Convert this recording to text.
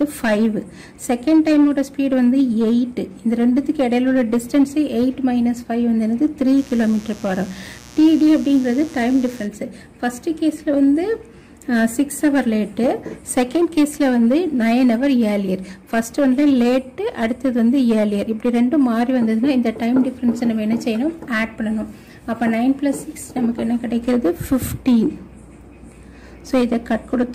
five second டைமோட speed வந்து eight இந்த ரெண்டுத்துக்கு இடையில உள்ள டிஸ்டன்ஸு எயிட் மைனஸ் ஃபைவ் வந்து என்னது த்ரீ கிலோமீட்டர் TD டிடி அப்படிங்கிறது டைம் First caseல கேஸில் வந்து சிக்ஸ் ஹவர் லேட்டு செகண்ட் கேஸில் வந்து நைன் ஹவர் ஏர்லியர் ஃபர்ஸ்ட் ஒன்றில் லேட்டு அடுத்தது வந்து ஏர்லியர் இப்படி ரெண்டும் மாறி வந்ததுன்னா இந்த டைம் டிஃப்ரென்ஸை நம்ம என்ன செய்யணும் ஆட் பண்ணணும் அப்போ நைன் ப்ளஸ் சிக்ஸ் நமக்கு என்ன கிடைக்கிறது ஃபிஃப்டீன் ஸோ இதை கட் கொடுத்தோம்